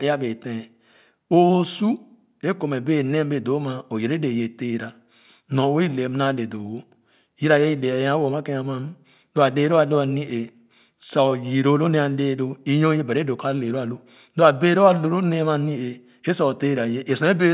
é a bee ten oo su é kɔ mɛ bee nee bee doo amia o yɛrɛ dee ye teera myor-ue ile ana naa le doo wo yiraya a nya wo wo ama ken ama lo a lɛɛ lo a lo aniee sa o yiiloo lo nee a lɛɛ lo ɔnyor ee ban da kɔ a lɛɛ loo alo lo a bea lo lo niae sa oteera yii é sor é bɛan